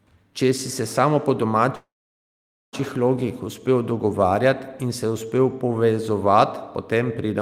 Če si se samo po domačih logih uspel dogovarjat in se uspel povezovat, potem pridemo